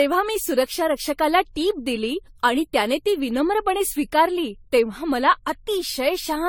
जेव्हा मी सुरक्षारक्षकाला टीप दिली आणि त्याने ती विनम्रपणे स्वीकारली तेव्हा मला अतिशय शांत